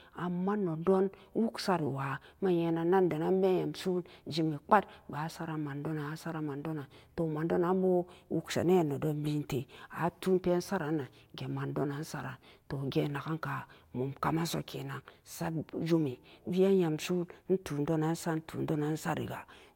ama ne don wuk sadri wa mayinen nan da nan meyan sun jin kpat ba sad mandon mandon mandon nan bo wuksene mandon te atun pen saranon ge mem don nan saren to gen nangen mum ka menso ke nan sad bu den jummi vi ben yam sun intudon sang intu den nan sari ga